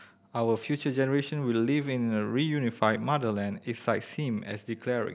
our future generation will live in a reunified motherland it cites him as declaring